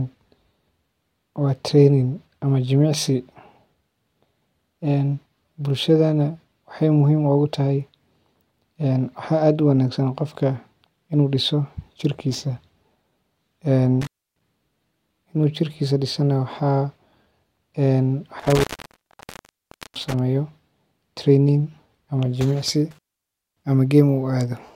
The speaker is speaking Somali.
waa training ama jimici ee bulshada waxey muhiim ogutahy waxaa aad uwanaagsan dadk inuu jirkiisa diso. inuun jirkisa diso waxaa training ama jimici ama jiim inuu aadho.